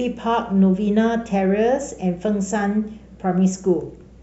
Park Novena Terrace and Fengshan Primary School